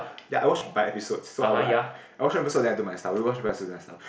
ya I watch by episode so I would I I I watch one episode then I do my stuff we watch one episode then I do my stuff